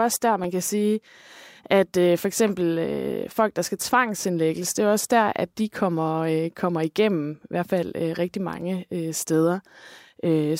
også der, man kan sige, at øh, for eksempel øh, folk, der skal tvangsindlægges, det er også der, at de kommer, øh, kommer igennem, i hvert fald øh, rigtig mange øh, steder. Øh,